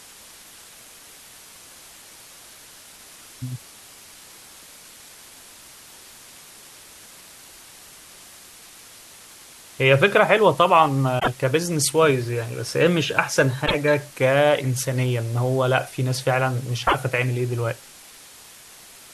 هي فكرة حلوة طبعا آه، كبزنس وايز يعني بس هي مش أحسن حاجة كإنسانية إن هو لأ في ناس فعلا مش عارفة تعمل إيه دلوقتي